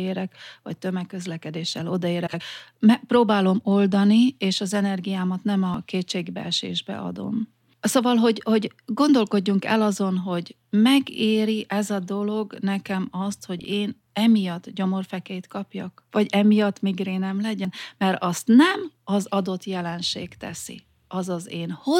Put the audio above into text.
odaérek, vagy tömegközlekedéssel odaérek. próbálom oldani, és az energiámat nem a kétségbeesésbe adom. Szóval, hogy, hogy gondolkodjunk el azon, hogy megéri ez a dolog nekem azt, hogy én emiatt gyomorfekét kapjak, vagy emiatt migrénem legyen, mert azt nem az adott jelenség teszi. Az az én